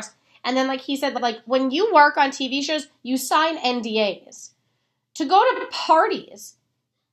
us? And then like he said like when you work on TV shows, you sign NDAs. To go to parties